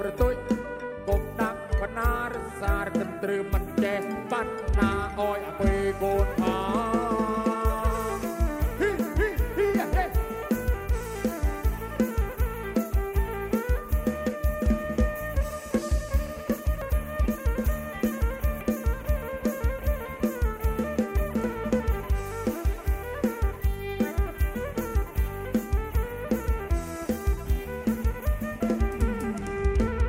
សារគិតត្រឹមមិនចេះបាត់ណាអោយអពេកូនផ